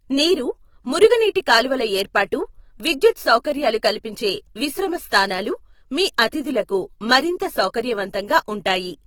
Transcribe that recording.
నీరు, మురుగునీటి కాలువల యేర్పాటు, విద్యుత్తు సౌకర్యాలు కల్పించే విశ్రమస్థానాలు మీ అతిథులకు మరింత సౌకర్యవంతంగా ఉంటాయి.